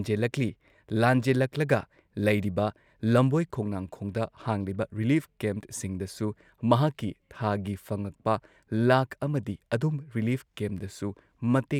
ꯂꯥꯟꯖꯦꯜꯂꯛꯂꯤ ꯂꯥꯟꯖꯦꯜꯂꯛꯂꯒ ꯂꯩꯔꯤꯕ ꯂꯝꯕꯣꯏ ꯈꯣꯡꯅꯥꯡꯈꯣꯡꯗ ꯍꯥꯡꯂꯤꯕ ꯔꯤꯂꯤꯐ ꯀꯦꯝꯞꯁꯤꯡꯗꯁꯨ ꯃꯍꯥꯛꯀꯤ ꯊꯥꯒꯤ ꯐꯪꯉꯛꯄ ꯂꯥꯛ ꯑꯃꯗꯤ ꯑꯗꯨꯝ ꯔꯤꯂꯤꯞ ꯀꯦꯝꯗꯁꯨ ꯃꯇꯦꯡ